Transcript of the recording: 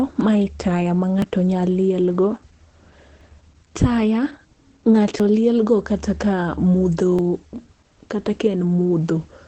ma e taya ma ng'ato nya liel go. Taya ng'ato liel go kata ka en e mudho